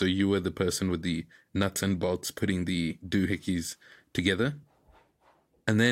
you were the person with the nuts and bolts putting the doohickeys together. And